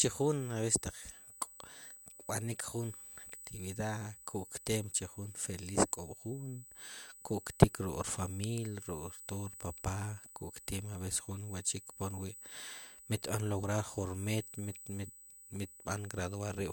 chu juun ab'es taq kb'anik juun jun actividad ku'kteem chu juun feliz kk'oob'juun kku'ktik ruk'rfamilia ruk'tood rpapá ku'kteem ab'es juun wa'chi'kpon wi' mit b'an lograr jun rmeta mit mit mit b'an graduar